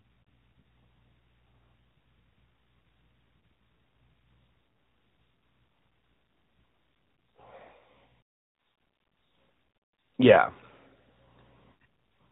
Yeah.